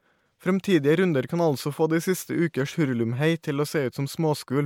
Fremtidige runder kan altså få de siste ukers hurlumhei til å se ut som småskvulp.